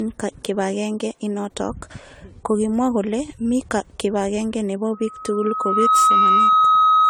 kipagenge inotok kokimwa kole mi kipagenge nebo bik tugul kobit somanet.